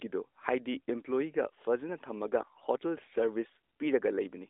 ꯃꯣꯏꯒꯤꯗꯣ ꯍꯥꯏꯗꯤ ꯢꯝꯄ꯭ꯂꯣꯌꯤꯒ ꯐꯖꯅ ꯊꯝꯃꯒ ꯍꯣꯇꯦꯜ ꯁꯔꯚꯤꯁ ꯄꯤꯔꯒ ꯂꯩꯕꯅꯤ꯫